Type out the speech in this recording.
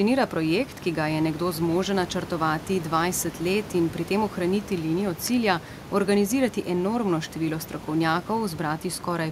fascinira projekt, ki ga je nekdo zmožen načrtovati dvajset let in pri tem ohraniti linijo cilja, organizirati enormno število strokovnjakov, zbrati skoraj